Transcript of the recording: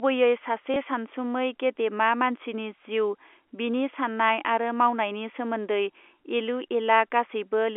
गुबैयै सासे सानसुमै गेदेमा मानसिनि जिउ बिनि साननाय आरो मावनायनि सोमोन्दै एलु एला गासैबो